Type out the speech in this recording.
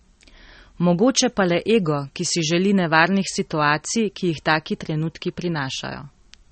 Mogoče pa le ego, ki si želi nevarnih situacij, ki jih taki trenutki prinašajo.